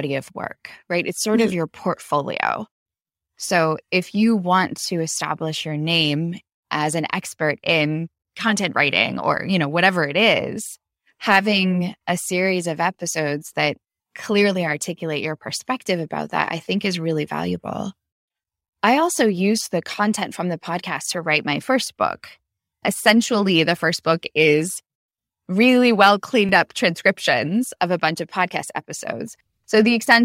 of work, right? It's sort mm-hmm. of mm. your portfolio. So if you want to establish your name as an expert in content writing or, you know, whatever it is, having a series of episodes that clearly articulate your perspective about that, I think is really valuable. I also used the content from the podcast to write my first book. Essentially, the first book is really well cleaned up transcriptions of a bunch of podcast episodes. So, the extent